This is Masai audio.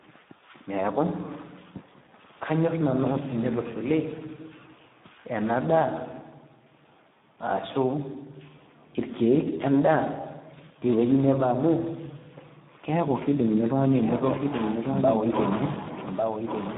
neaku kanyor nanu teneitushuli ena daa ashu, ilkeek wendaa tewueji nabo amu keaku keidim ninye ainoto oltung'ani imbaoi tene